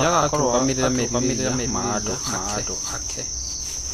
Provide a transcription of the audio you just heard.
agaakorũo akĩrũgamĩrĩra merirĩria ma andũ ake.